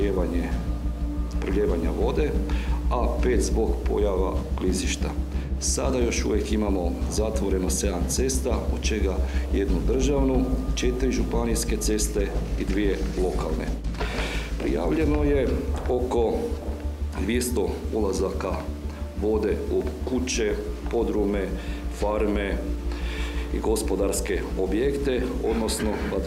prelijevanje priljevanja vode, a pet zbog pojava klizišta. Sada još uvijek imamo zatvoreno 7 cesta, od čega jednu državnu, četiri županijske ceste i dvije lokalne. Prijavljeno je oko 200 ulazaka vode u kuće, podrume, farme, i gospodarske objekte, odnosno